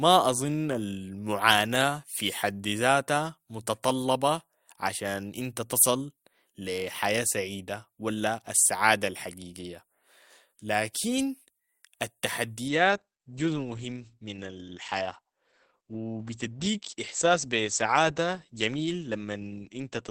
ما اظن المعاناة في حد ذاتها متطلبة عشان انت تصل لحياة سعيدة ولا السعادة الحقيقية، لكن التحديات جزء مهم من الحياة و بتديك احساس بسعادة جميل لما انت